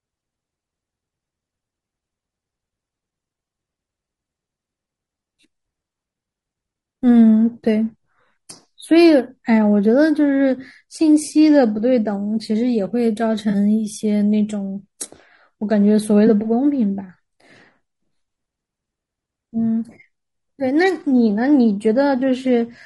嗯，对。所以，哎呀，我觉得就是信息的不对等，其实也会造成一些那种，我感觉所谓的不公平吧。嗯，对，那你呢？你觉得就是